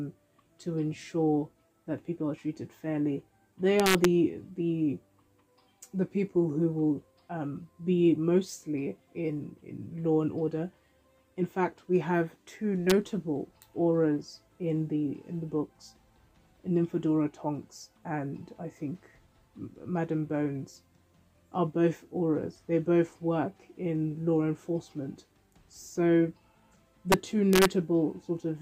to ensure that people are treated fairly. They are the the the people who will um, be mostly in, in law and order. In fact, we have two notable Aurors in the in the books, Nymphadora Tonks and I think Madam Bones, are both Aurors. They both work in law enforcement, so the two notable sort of